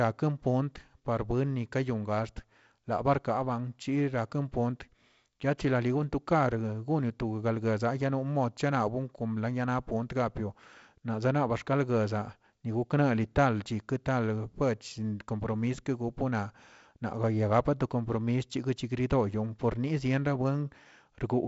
raken gont par bueni yoon gaxt labarkaban yiraken pont yachiralili gonto are gono to galguezd yano moch chano gon kon yana pkontga naꞌ zana ba xkalguet ni gok nana ltal guetal buwech kompro mis ke gok buen naꞌ gayague gakə to compromis guichi gdoyonryo por nize´rienrabuen rgoo